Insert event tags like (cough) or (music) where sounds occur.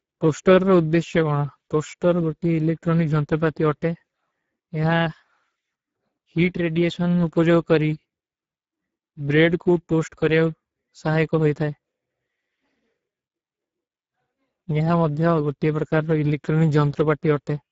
ଟୋସ୍ଟର ରା ଉଦ୍ଧେଶ୍ଯ ହୈ କୌନା?। ଟୋସ୍ଟର ଗୋଟୀ ଇଲେକ୍ଟ୍ରୋନିକ ଜଂତରପାତୀ ହୋତେ ଯହାଁ ହୀଟ ରେଡିଯେଶନ ଉପୋଜଵ କରୀ ବ୍ରେଡ କୋ ଟୋସ୍ଟ କରିଯାଁ ସହାଈ କୋ ହୋଈ ଥାେ (hesitation) ଯହାଁ ମଦ୍ଯାଁ ଗୋଟୀ ପରକାର ରା ଇଲେକ୍ଟ୍ରୋନିକ ଜଂତରପାତୀ ହୋତେ